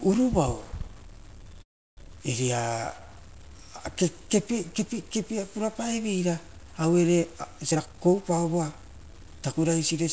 unvau eira kepia purapavera auere oisora kou pao voa takura isiro